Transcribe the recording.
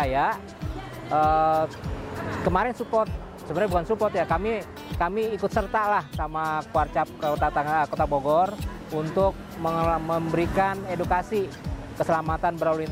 Otoraya uh, eh, kemarin support sebenarnya bukan support ya kami kami ikut serta lah sama Kuarcap Kota Tangga Kota Bogor untuk memberikan edukasi keselamatan berlalu